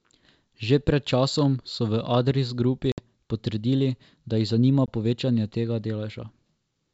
Že pred časom so v Adris Grupi potrdili, da jih zanima povečanje tega deleža.